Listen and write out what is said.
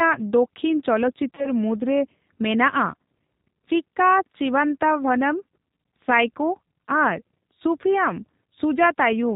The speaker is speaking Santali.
ᱫᱚᱠᱷᱤᱱ ᱪᱚᱞᱚᱛᱪᱤᱛᱟᱹᱨ ᱢᱩᱫᱨᱮ ᱢᱟᱱᱟᱜᱼᱟ ᱪᱤᱠᱠᱟ ᱪᱤᱵᱷᱟᱱᱛᱷᱟ ᱵᱷᱟᱱᱟᱢ, ᱥᱟᱭᱠᱳ ᱟᱨ ᱥᱩᱯᱷᱤᱭᱟᱢ ᱥᱩᱡᱟᱛᱟᱤᱭᱩᱢ